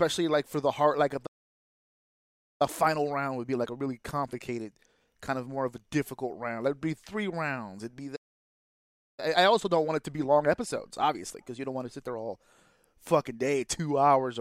especially like for the heart, like the final round would be like a really complicated kind of more of a difficult round. It'd be three rounds. It'd be. I also don't want it to be long episodes, obviously, because you don't want to sit there all fucking day, two hours or